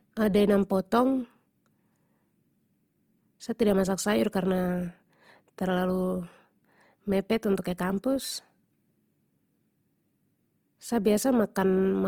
ada enam potong. Sa tidak masak sayur karna terlalu mepet untuk ke kampus. Sa biasa makan